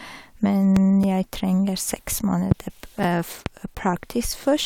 Men jeg trenger seks måneder p f praksis først.